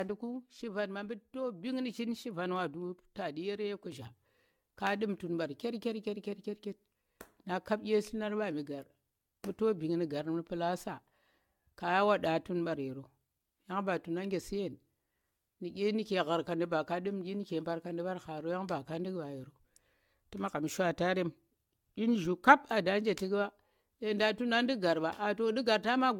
shivan ma mbu to bin nu̱ cin shivan war du̱k taɗi ya duk tun ɓar kugzha ka dum tun ɓar khit khit khit khit na kap dy llunar mba da mbu ta bin nu̱ pulasa ka wa da tunu̱ baryero baka du̱m dyi imbarkaɗi ɓa hara yan ba ka ndu̱k ɓayen tu̱ nje tukɓa, mbu to du gar tama